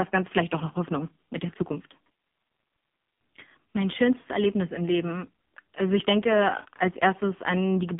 das Ganze vielleicht auch noch Hoffnung mit der Zukunft. Mein schönstes Erlebnis im Leben. Also ich denke als erstes an die